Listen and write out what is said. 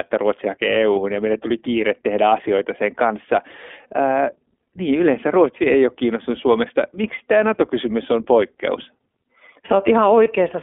että Ruotsi hakee EU-hun ja meille tuli kiire tehdä asioita sen kanssa. Ää, niin, yleensä Ruotsi ei ole kiinnostunut Suomesta. Miksi tämä NATO-kysymys on poikkeus? Sä oot ihan oikeassa